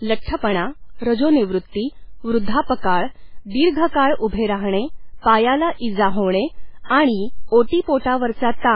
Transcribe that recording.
लठ्ठपणा, रजोनिवृत्ती, वृद्धापकाळ, दीर्घकाळ उभे राहणे, पायाला इजा होणे आणि ओटीपोटावरचा